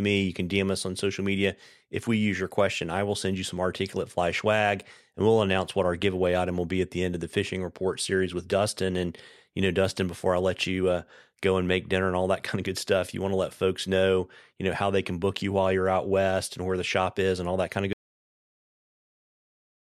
me. You can DM us on social media. If we use your question, I will send you some Articulate Fly swag, and we'll announce what our giveaway item will be at the end of the fishing report series with Dustin. And you know, Dustin, before I let you uh, go and make dinner and all that kind of good stuff, you want to let folks know, you know, how they can book you while you're out west and where the shop is and all that kind of